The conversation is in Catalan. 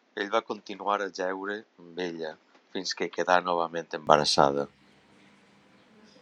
ell va continuar a jeure amb ella, fins que quedà novament embarassada.